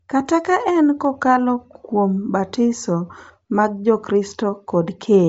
Kata ka en kokalo kuom batiso mag Jokristo kod keny